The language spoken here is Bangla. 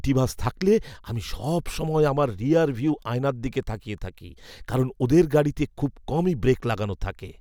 সিটি বাস থাকলে আমি সবসময় আমার রিয়ারভিউ আয়নার দিকে তাকিয়ে থাকি, কারণ ওদের গাড়িতে খুব কমই ব্রেক লাগানো থাকে।